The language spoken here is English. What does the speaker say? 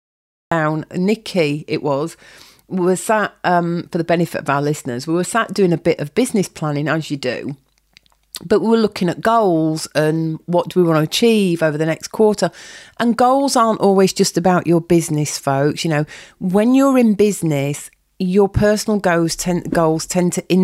We down. Nikki, it was. We were sat um, for the benefit of our listeners. We were sat doing a bit of business planning, as you do. But we were looking at goals and what do we want to achieve over the next quarter. And goals aren't always just about your business, folks. You know, when you're in business, your personal goals tend, goals tend to